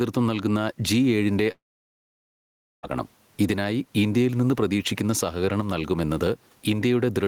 നേതൃത്വം നല്കുന്ന, ജി ഏഴിന്റെ ഇതിനായി ഇന്ത്യയിൽ നിന്ന് പ്രതീക്ഷിക്കുന്ന സഹകരണം നല്കുമെന്നത് ഇന്ത്യയുടെ